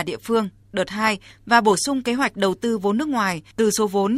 địa phương đợt 2 và bổ sung kế hoạch đầu tư vốn nước ngoài từ số vốn